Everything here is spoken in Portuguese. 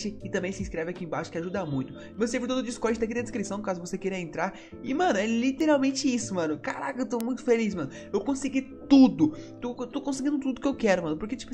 e também se inscreve aqui embaixo que ajuda muito. Meu servidor do Discord tá aqui na descrição, caso você queira entrar. E, mano, é literalmente isso, mano mano. Caraca, eu tô muito feliz, mano. Eu consegui tudo. Tô, tô conseguindo tudo que eu quero, mano. Porque, tipo